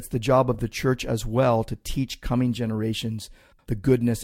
it's the job of the church as well to teach coming generations the goodness